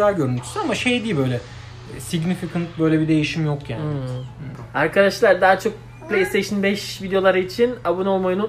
görüntüsü ama şey değil böyle e, significant böyle bir değişim yok yani. Hmm. Hmm. Arkadaşlar daha çok PlayStation 5 videoları için abone olmayı